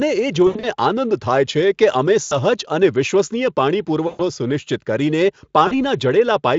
એ જોઈને આનંદ થાય છે કે અમે સહજ અને વિશ્વસનીય પાણી પુરવઠો સુનિશ્ચિત કરીને પાણીનાં જડેલા પાઇપ